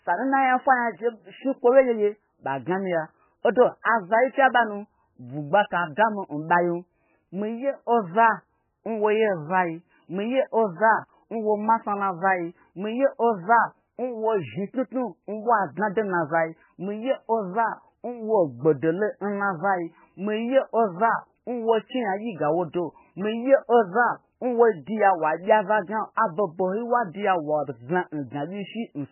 Sa nu nanya fwanya je shni kwowye gyegye ba gna myiya odo azayi pya n banu bwugba. ta dami nbai miye oza n woye nzai, miye oza n womasna nna zai. miye oza nwo zhni tnutnu nbwa dnado nna zai miye oza n wo n gbodolo nna zai miye oza n wo chenyagyi ga owodo. mi ye oza nwoduya wa ɓyi aza gna aboho bohoi n waduya wazna ngna ɓyi shi n